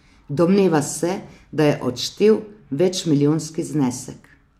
Domneva se, da je odštel večmilijonski znesek.